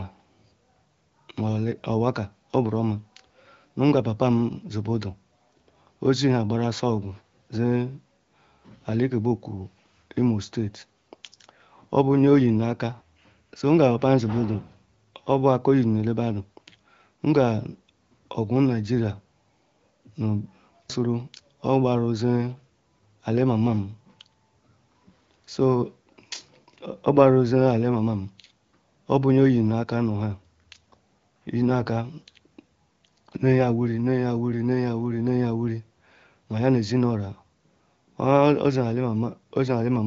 nu eli onwaka buruoma nyam papam zi bundu, osiha gbara uso ogwu zie ali ke bekwo imo state obu nye onyenuka, so ngan papam dibundu obu aka onyinu ele bandu ngan ogwu nugeria noruturu ogbɛru zie eli mamam, so ogbaru zie eli mamam obu nye oyeru aka nu ham yene aka ne yeya wuri ne yeya wuri neyeya wuri neyeya wuri ma ya nu ɛzi nu oro an. Oziru eli mamam oziri eli mamam